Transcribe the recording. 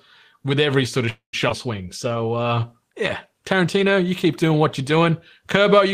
with every sort of shovel swing. So uh, yeah, Tarantino, you keep doing what you're doing. Kerbo, you